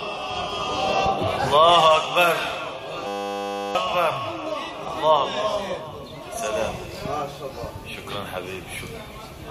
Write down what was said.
أكبر الله أكبر سلام شكرا حبيبي شكرا